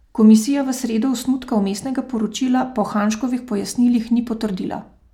Komisija v sredo osnutka vmesnega poročila po Hanžkovih pojasnilih ni potrdila.